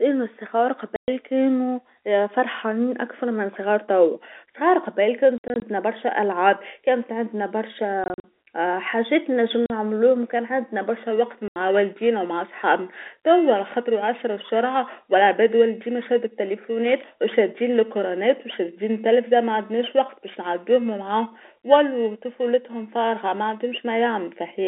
أنو الصغار قبل كانو فرحانين أكثر من الصغار توا، الصغار قبل كانت عندنا برشا ألعاب، كانت عندنا برشا حاجات نجمو نعملوهم، كان عندنا برشا وقت مع والدينا ومع صحابنا، توا علاخاطر العصر والسرعه والعباد ولاو ديما شادين التيليفونات وشادين وشادين التلفزه ماعندناش وقت باش نعدوه معاهم، ولو طفولتهم فارغه ماعندهمش ما يعملو في